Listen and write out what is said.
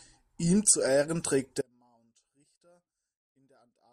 Ihm zu Ehren trägt der